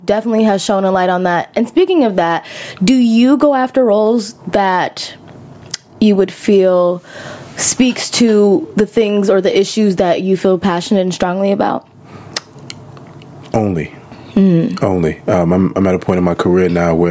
definitely has shown a light on that. And speaking of that, do you go after roles that you would feel speaks to the things or the issues that you feel passionate and strongly about? Only. Mm. Only. Um, I'm, I'm at a point in my career now where